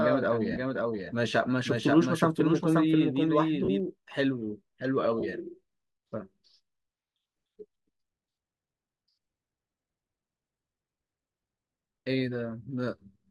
كان جامد قوي يعني ما شا... ما شفتلوش مثلا فيلم كوميدي دي لوحده حلو حلو قوي يعني ف... ايه ده م-